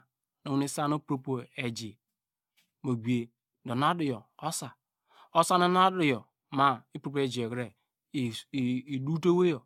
mu wene san upropo eji mu gbiye du onu aduyor usa usan una aduyor ma ipropoeji yorkre idute owei yor